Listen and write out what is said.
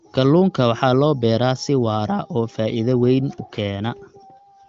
Kalluunka waxaa loo beeraa si waara oo faa'iido weyn u keena.